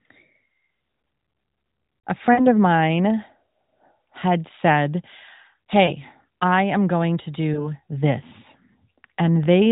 A friend of mine had said, Hey, I am going to do this and they